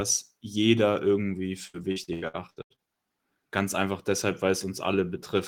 was jeder irgendwie für wichtig erachtet. Ganz einfach deshalb, weil es uns alle betrifft.